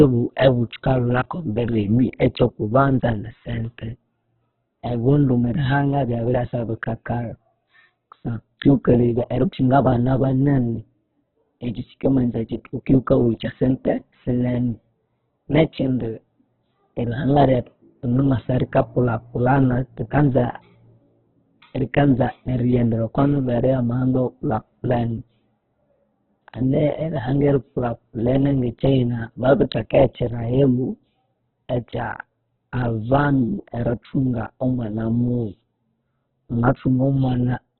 ebithukalholhaku embere ebi ekyokubanza nisente. Ebindu mwa rihanga byabiryasa bikakalha kusangwa wukiwukalebya erithunga abana banene ekyi kyikamanyisaya kyithi wukiwukahulukya sente sinene. Nekyindi erihanga ryethu rinimwasa rikakulha kulhana rikanza rikanza eriyendera okwamibere yemahanga awakulhakulhene. Hane erihanga erikulha kulhene nge Chaina babitheka yekyilhaghiro ekya abandu erithunga omwana mughuma. Wamathunga omwana